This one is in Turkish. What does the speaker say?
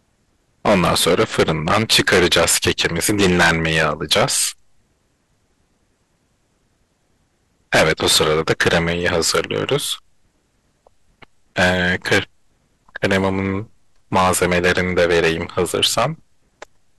Ondan sonra fırından çıkaracağız kekimizi, dinlenmeye alacağız. Evet, o sırada da kremayı hazırlıyoruz. Ee, kre- kremamın malzemelerini de vereyim hazırsan.